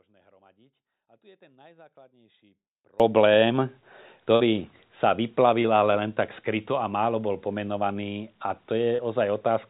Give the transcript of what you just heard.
problém, ktorý sa vyplavil, ale len tak skryto a málo bol pomenovaný. A to je ozaj otázka,